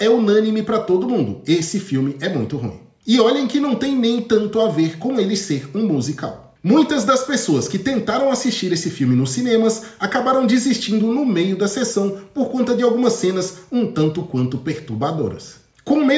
é unânime para todo mundo. Esse filme é muito ruim. E olhem que não tem nem tanto a ver com ele ser um musical. Muitas das pessoas que tentaram assistir esse filme nos cinemas acabaram desistindo no meio da sessão por conta de algumas cenas um tanto quanto perturbadoras. Com